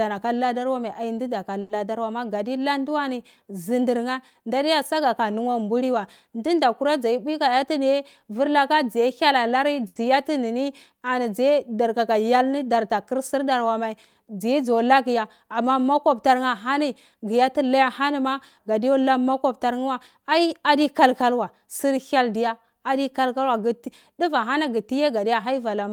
ka lodani wai mai adinar dzanaka ladar wai ama gutalondu wai zundur nheh ndadiya saga tunwa mboli war ndundo kura dzoi pwi kaya fini yai vor laka dziya hydolori dzi yati nini yai darka ka hial ni dorta kur surdor waiye dzuye dzo lagu ya ama makoptar nheh ahani guyati loyarar matoptar nheh wai ai adi kal-kal wa sur hyel diya adi kalkal wai duva hani gu ti ye gadiyala mokoptai nheh